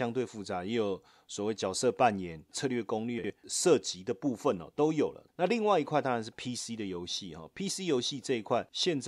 相对复杂，也有所谓角色扮演、策略攻略涉及的部分哦都有了。那另外一块当然是 PC 的游戏哈，PC 游戏这一块现